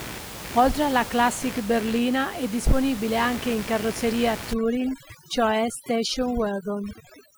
Oltre alla classic berlina è disponibile anche in carrozzeria Touring, cioè Station Wagon.